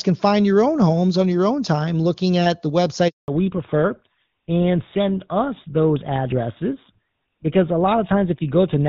can find your own homes on your own time looking at the websites that we prefer and send us those addresses because a lot of times if you go to